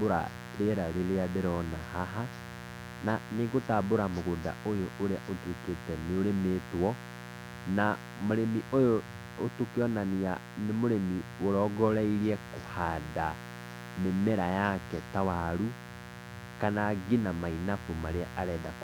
rĩera rĩrĩa ndĩrona haha, na nĩ ngũtambũra mũgũnda ũyũ ũrĩa ũtuĩkĩte nĩ ũrĩmĩtwo, na mũrĩmĩ ũyũ tũkĩonania nĩ mũrĩmĩ ũrongoreirio kũhanda mĩmera yake ta warũ, kana ngina mainabũ marĩa arenda